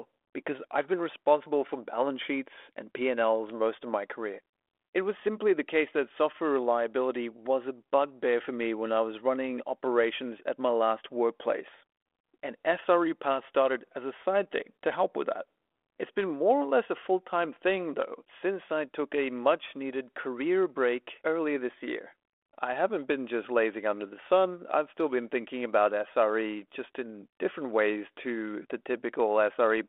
because I've been responsible for balance sheets and P&Ls most of my career. It was simply the case that software reliability was a bugbear for me when I was running operations at my last workplace. And SRE Path started as a side thing to help with that. It's been more or less a full time thing though, since I took a much needed career break earlier this year. I haven't been just lazing under the sun, I've still been thinking about SRE just in different ways to the typical SRE